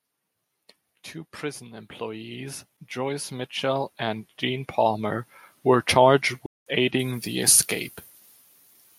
Two prison employees, Joyce Mitchell and Gene Palmer, were charged aiding the escape.